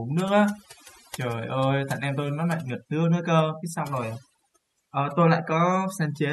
vũng nước á Trời ơi, thằng em tôi nó lại nghịch nước nữa cơ. Cái xong rồi ờ, tôi lại có sáng chế